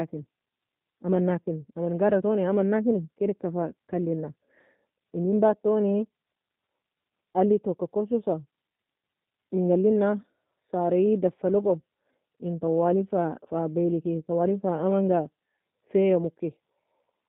laken amn lnaken amn gara touni amn laken kedeka fa kalyna eni batoni alli to ka kosusa ming alina sarye deffa logo en twali fa balike twali fa aman ga feiyah moky